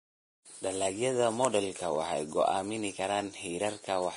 Dalagyada moodelku waxay go'aamin karaan heerarka wax